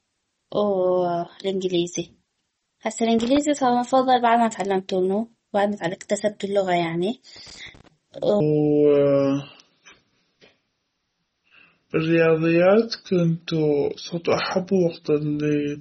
والانجليزي هسه الإنكليزي صاغ مفضل بعد ما تعلمتونو بعد ما اكتسبتو اللغة يعني والرياضيات كنتو صغتو احبو وقت الي